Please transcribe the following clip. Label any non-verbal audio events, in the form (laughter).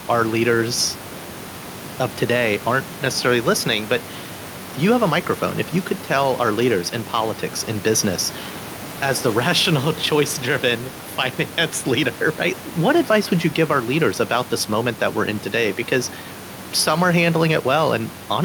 our leaders of today aren't necessarily listening, but you have a microphone. If you could tell our leaders in politics, in business, as the (laughs) rational, choice driven finance leader, (laughs) right? What advice would you give our leaders about this moment that we're in today? Because some are handling it well, and